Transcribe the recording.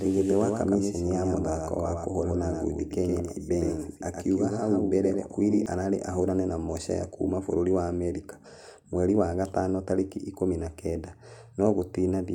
Mwandĩkigitĩ wa kamiseni ya mũthako wa kũhũrana ngundi kenya imbenzi akĩuga hau mbere okwiri ararĩ ahorane na moshea kuuma bũrũri wa america mweri wa gatano tarĩki ikũmi na kenda. Nũ gũtinathie